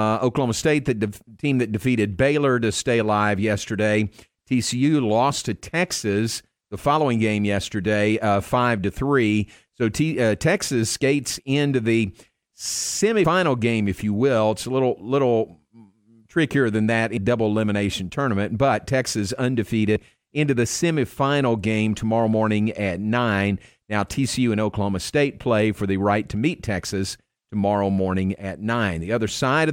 Uh, Oklahoma State, the de- team that defeated Baylor to stay alive yesterday. TCU lost to Texas the following game yesterday, uh, five to three. So T- uh, Texas skates into the semifinal game, if you will. It's a little little trickier than that in double elimination tournament, but Texas undefeated into the semifinal game tomorrow morning at 9. Now, TCU and Oklahoma State play for the right to meet Texas tomorrow morning at 9. The other side of